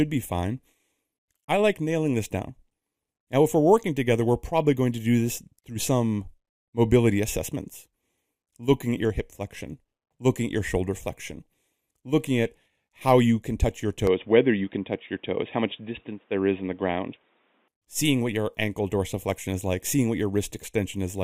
be fine. I like nailing this down. Now, if we're working together, we're probably going to do this through some mobility assessments, looking at your hip flexion, looking at your shoulder flexion, looking at how you can touch your toes, whether you can touch your toes, how much distance there is in the ground, seeing what your ankle dorsiflexion is like, seeing what your wrist extension is like.